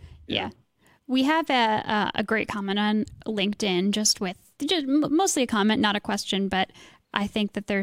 Yeah. yeah. We have a, a great comment on LinkedIn just with just mostly a comment, not a question, but I think that there's